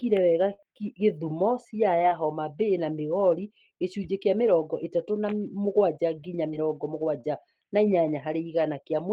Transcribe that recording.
wega Kisumu, Siaya, Homa Bay na Migori (gĩcunjĩ kĩa mĩrongo ĩtatũ na mũgwanja nginya mĩrongo mũgwanja na inyanya harĩ igana kĩa